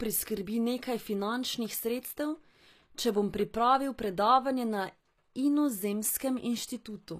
priskrbi nekaj finančnih sredstev, če bom pripravil predavanje na Inozemskem inštitutu.